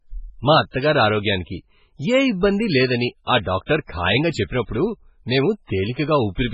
మా అత్తగారి ఆరోగ్యానికి ఏ ఇబ్బంది లేదని ఆ డాక్టర్ ఖాయంగా చెప్పినప్పుడు మేం తేలికగా